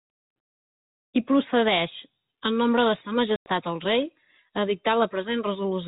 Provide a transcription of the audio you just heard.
I procedeix, en nombre de sa majestat el rei, a dictar la present resolució.